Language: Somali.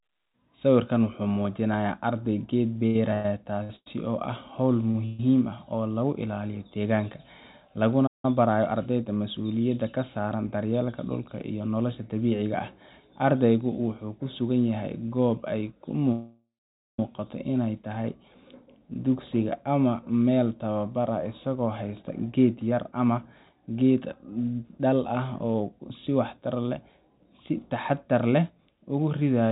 Sawirka wuxuu muujinayaa arday geed beeraya, taas oo ah hawl muhiim ah oo lagu ilaalinayo deegaanka, laguna barayo ardayda masuuliyadda ka saaran daryeelka dhulka iyo nolosha dabiiciga ah. Ardaygu wuxuu ku sugan yahay goob ay u muuqato inay tahay dugsiga ama meel tababar ah, isagoo haysta geed yar ama geed dhal ah oo uu si taxaddar leh ugu ridayo